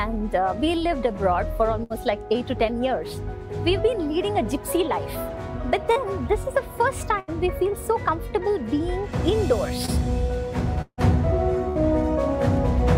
and uh, we lived abroad for almost like eight to ten years. We've been leading a gypsy life. But then, this is the first time we feel so comfortable being indoors.